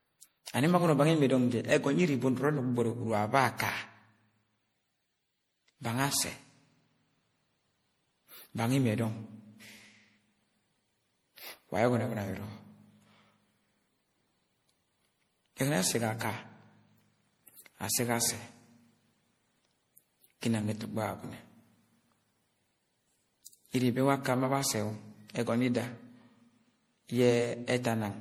. and emo agono bang imiẹ dọng jẹ ẹgọn yi iri ibo nẹrẹ ni gbogbori wa baka, bang Ase, bang imiẹ dọng wa ayẹ ẹgọnọ ovẹn ayona ase ga aka asse Ase ginang ga etogbo agwagune iri ibo ba aka ma ba Ase-o ẹgọn yida ye eta nang